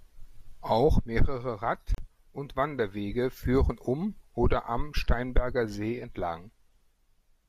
Auch mehrere Rad- und Wanderwege führen um oder am Steinberger See entlang.